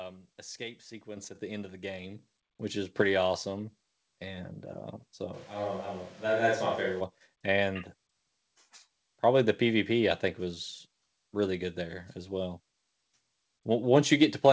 um, escape sequence at the end of the game, which is pretty awesome. And uh, so I don't I don't that that's my favorite one. And probably the PvP I think was really good there as well. W- once you get to playing